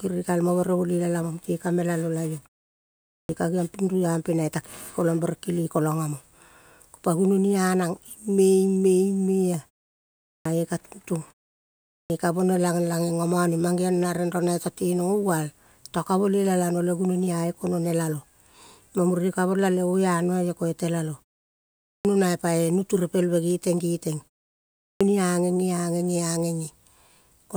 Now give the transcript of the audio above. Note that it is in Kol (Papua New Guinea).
kere kalmo, bolela lamo mute ka melalo laio. ka geong ping ruampe na iota kele kolang bere kele kolang amo. Kopa ruampe na ime, ime, imea nae ka tungtong. ka bonela la ngenga mone. Mang geong na renra na iota tena ngoval ta ka bolela lano le gunoni aio ko no nelalo. Mo mure ka bola le oano aio koio telalo. gunonai pae. Nutu repelbe geteng, geteng. Gonani angenge, angenge, angenge. Ko